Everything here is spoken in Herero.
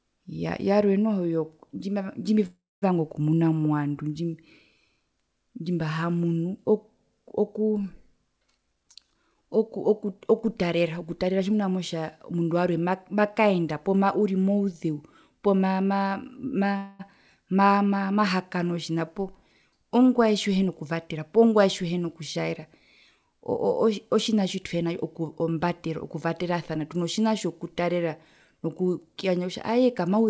Iyaa yarwe noho ndjimbi ndjimbivanga okumuna movandu ndjimbihamunu ok oku okuu oku oku okutarera okutarera tjimuna tjimotja omundu warwe ma ma makaenda poo uri mouzeu poo ma ma ma ma ma mahakanwa otjina poo ongwae tjiuhina kuvatera poo ngwae tjiuhino kutjaera oo oo otjina tjituhina ombatero tuno tjina tjokutarera nukuu nokuyandja kutja ayee kamauzeu